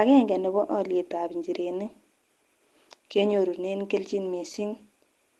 Kipagenge nebo olietab inchirenik kenyorunen keljin missing